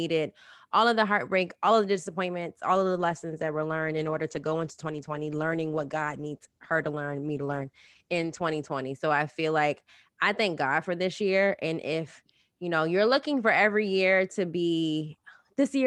needed all of the heartbreak, all of the disappointments, all of the lessons that were learned in order to go into 2020, learning what God needs her to learn, me to learn in 2020. So I feel like I thank God for this year. And if you know, you're looking for every year to be this year